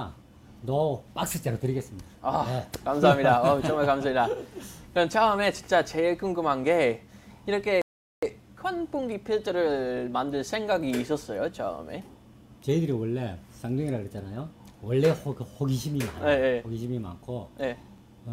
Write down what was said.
노 박스째로 드리겠습니다. 아, 네. 감사합니다. 어, 정말 감사합니다. 그럼 처음에 진짜 제일 궁금한 게 이렇게 큰 분기 필터를 만들 생각이 있었어요 처음에? 저희들이 원래 쌍둥이라 그랬잖아요. 원래 호, 기심이 많아요. 네, 네, 호기심이 많고 네.